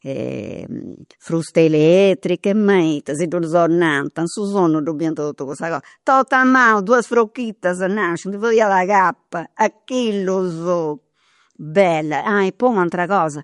frusta elettriche, ma ita, si ddus sonnant, in su sonnu ddu biriant totu cussas cosas, totu a manu duas frochitas, nasciu, ndi fadiat de cappa, a chillus, bella. E poi u'atera cosa,